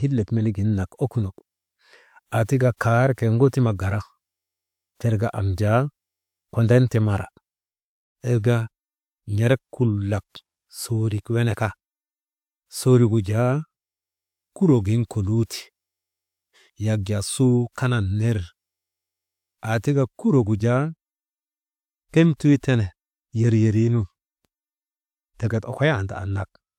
hillek menigin nak ukuno, aa tika kaar kee ŋotima gara tir ka am jaa, koden ti mara, irka n̰eret kulak soorik wene ka, soorik gu jaa kurogin kolii ti, yak jaa suu kanan ner aa tika kurok gu jaa kemtuu tene yeryerii nun teket okoyandi annak,